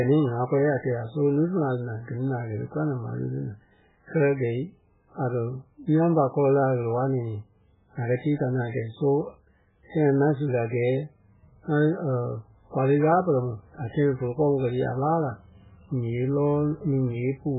ni ŋa kɔlɛɛ a tɛɛ-ŋa so núu tɔnɔ a lí naa gɛ ni naa a kɛ̀ ti í kula naa marâa nuu e lí naa. Kɛlɛ gɛ̂i a kɛ̀ nyaŋ fá kɔlɔ lɛ́ a ɣele-waa nɛ̃ɛ-nɛɛ a kɛ̀ tii ta ni ŋai kɛi so tãi a ŋaŋ séri a gɛɛ ŋa lí kwa lí Ɣâla pere mu a tãi vóloi kɔŋ kɔli a laa la ǹyee lɔɔlu a mi ǹyee puu